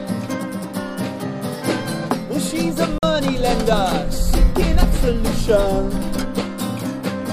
Well, she's a moneylender seeking absolution.